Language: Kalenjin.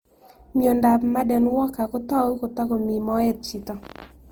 Miondop Marden Walker kotau kotoko mii moet chito